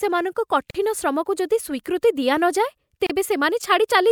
ସଦସ୍ୟମାନଙ୍କ କଠିନ ଶ୍ରମକୁ ଯଦି ସ୍ୱୀକୃତି ଦିଆ ନଯାଏ, ତେବେ ସେମାନେ ଛାଡ଼ି